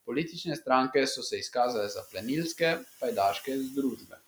Politične stranke so se izkazale za plenilske pajdaške združbe.